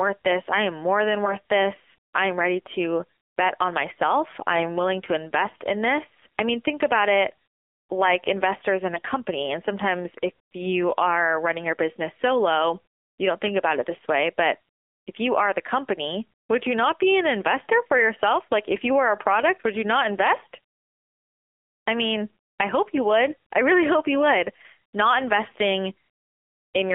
worth this. I am more than worth this. I am ready to bet on myself. I am willing to invest in this. I mean, think about it like investors in a company. And sometimes if you are running your business solo, you don't think about it this way. But if you are the company, would you not be an investor for yourself? Like if you were a product, would you not invest? I mean, I hope you would. I really hope you would. Not investing in